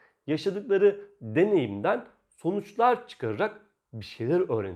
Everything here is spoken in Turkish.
yaşadıkları deneyimden sonuçlar çıkararak bir şeyler